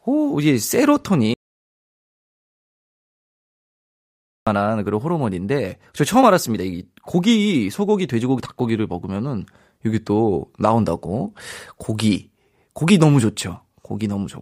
오, 이제 세로토닌, 만한 그런 호르몬인데, 저 처음 알았습니다. 이 고기, 소고기, 돼지고기, 닭고기를 먹으면은, 여기 또 나온다고. 고기. 고기 너무 좋죠. 고기 너무